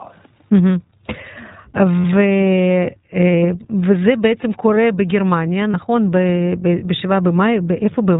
Mm-hmm. ו, אה, וזה בעצם קורה בגרמניה, נכון? ב-7 ב- במאי, איפה?